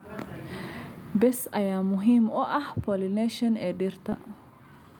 Bees ayaa muhiim u ah pollination ee dhirta.